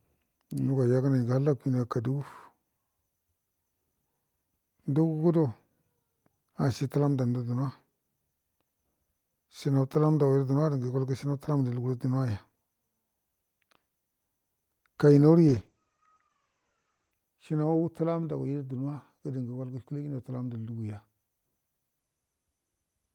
dugai yegnaingunai halla kuinawa kadugu ndu a gudo asi tala mdan gudu sinautalam dogoiru dunuwa gudu kainaure sinautalane dagoi dunuwa munigu gədə ngə gəlau kile ginau talamdu luguya